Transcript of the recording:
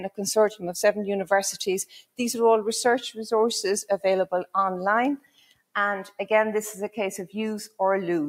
a consortium of seven universities. These are all research resources available online. And again, this is a case of use or lose.